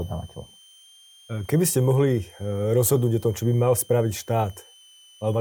dodávateľom. E, keby ste mohli e, rozhodnúť o tom, čo by mal spraviť štát, ale mali